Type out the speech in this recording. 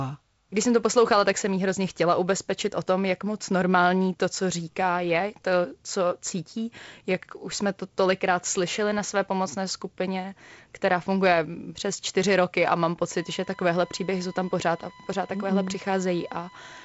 Když jsem to poslouchala, tak jsem jí hrozně chtěla ubezpečit o tom, jak moc normální to, co říká, je, to, co cítí, jak už jsme to tolikrát slyšeli na své pomocné skupině, která funguje přes čtyři roky a mám pocit, že takovéhle příběhy jsou tam pořád a pořád takovéhle mm. přicházejí a